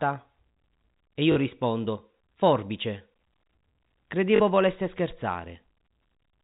Carta? E io rispondo Forbice. Credevo volesse scherzare.